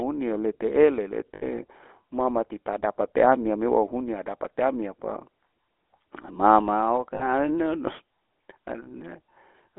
lete ele lete mamati tadapate ami, ami wahuni wadapat ami apa mamau keanau